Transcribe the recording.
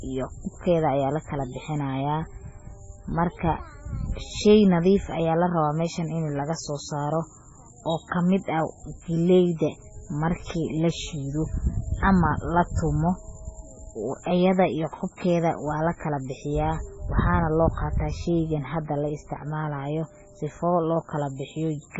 iyo qubkeeda aya lakaja bixinaya, marka shey nadiif aya la rabaa meshan ini lagaso saaro oo kamid ah galeyda marki la Shildo ama la tumo, ayada iyo qubkeeda waa lakala bixiyaa waxana loo qaata sheygan hada la isticmaalo sifo lokala bixiyo